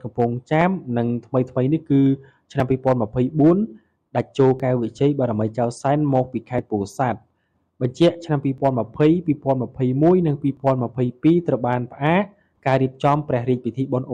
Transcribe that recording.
កំពង់ចាមនិងថ្មីថ្មីនេះគឺឆ្នាំ2024ដាច់ចូលកែវវិជ័យបារមីចៅសែនមកពីខេត្តពោធិ៍សាត់បញ្ជាក់ឆ្នាំ2020 2021និង2022ត្រូវបានផ្អាកការរៀបចំព្រះរាជពិធីបុណ្យអ